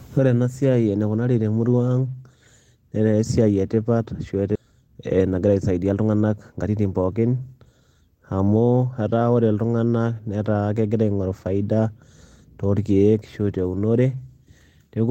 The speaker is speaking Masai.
ore ena siai eneikunari temurua ang netaa esiai etipat. ashu etaa ee nagira aisaidia iltunganak inkatitin pookin, amu etaa ore iltunganak netaa kegira, aingoru faida toorkeek, ashu aa teunore, neeku